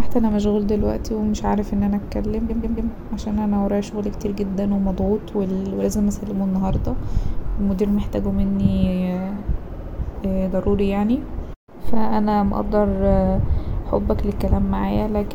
أنا مشغول دلوقتي ومش عارف ان انا اتكلم عشان انا ورايا شغل كتير جدا ومضغوط ولازم اسلمه النهاردة المدير محتاجه مني ضروري يعني فا أنا مقدر حبك للكلام معايا لكن